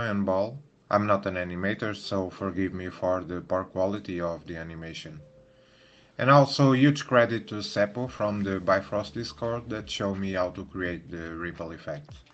and ball. I'm not an animator so forgive me for the poor quality of the animation. And also huge credit to Seppo from the Bifrost Discord that showed me how to create the ripple effect.